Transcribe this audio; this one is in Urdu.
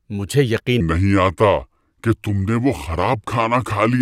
مجھے یقین نہیں آتا کہ تم نے وہ خراب کھانا کھا لیا۔